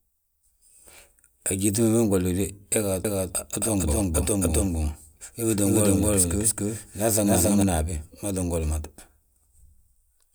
A gyíŧi hima golni dé, hega atonɓa, atonɓi ma. Ndu utti golwe, bbisgo nda aŧagna, anhabna habé mati ngolmate.